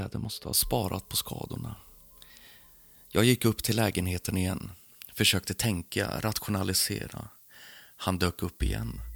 måste ha sparat på skadorna. Jag gick upp till lägenheten igen. Försökte tänka, rationalisera. Han dök upp igen.